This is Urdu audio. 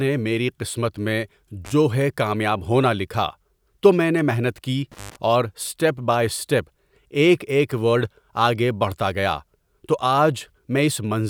نے میری قسمت میں جو ہے کامیاب ہونا لکھا تو میں نے محنت کی اور اسٹپ بائے اسٹپ ایک ایک ورڈ آگے بڑھتا گیا تو آج میں اِس منزل